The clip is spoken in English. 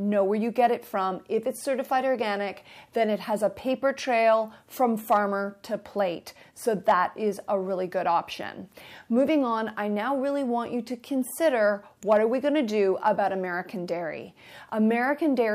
know where you get it from. If it's certified organic, then it has a paper trail from farmer to plate. So that is a really good option. Moving on, I now really want you to consider what are we going to do about American dairy? American dairy